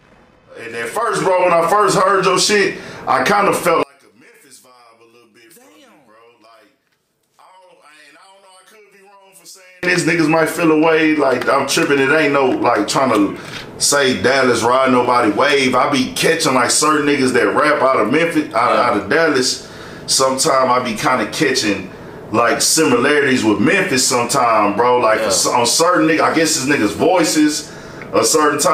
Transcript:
And at first, bro, when I first heard your shit, I kind of felt like a Memphis vibe a little bit Damn. from you, bro. Like, I don't, and I don't know. I could be wrong for saying this. Niggas might feel away like I'm tripping. It ain't no like trying to say Dallas ride nobody wave. I be catching like certain niggas that rap out of Memphis, out, out of Dallas. Sometimes I be kind of catching like similarities with Memphis. Sometime, bro. Like yeah. on certain niggas, I guess it's niggas voices a certain